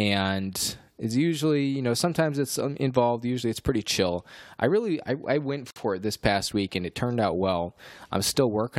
and it's usually, you know, sometimes it's um, involved, usually it's pretty chill. I really I, I went for it this past week and it turned out well. I'm still working